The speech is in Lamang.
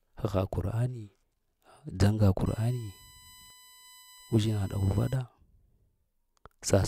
haha kur'ani jaŋa kur'ani, uzhina ɗa ufaɗa sasəna